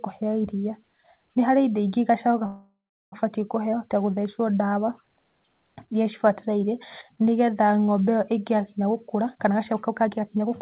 kũheywo iria. Nĩharĩ indo ingĩ gacaũ gabatiĩ kũheywo ta gũthecwo ndawa iria cibatarĩire, nĩgetha ng'ombe ĩyo ĩngĩgakinya gũkũra, kana gacaũ kangĩgakinya